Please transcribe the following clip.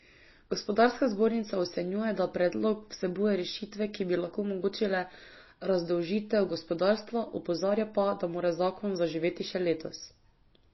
Gospodarska zbornica ocenjuje, da predlog vsebuje rešitve, ki bi lahko omogočile razdolžitev gospodarstva, opozarja pa, da mora zakon zaživeti še letos.